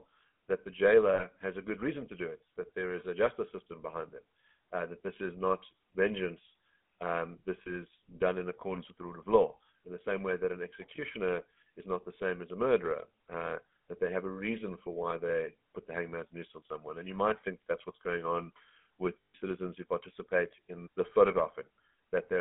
that the jailer has a good reason to do it, that there is a justice system behind it, uh, that this is not vengeance um, this is done in accordance with the rule of law, in the same way that an executioner is not the same as a murderer, uh, that they have a reason for why they put the hangman's noose on someone. And you might think that's what's going on with citizens who participate in the photographing, that they're